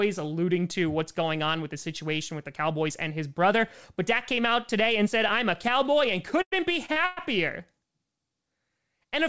alluding to what's going on with the situation with the Cowboys and his brother. But Dak came out today and said, I'm a Cowboy and couldn't be happier. And of